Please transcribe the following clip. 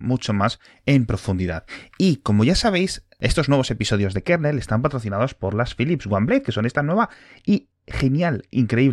mucho más en profundidad. Y como ya sabéis, estos nuevos episodios de Kernel están patrocinados por las Philips OneBlade, que son esta nueva y genial, increíble